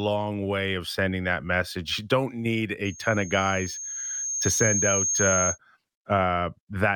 long way of sending that message. You don't need a ton of guys to send out uh, uh, that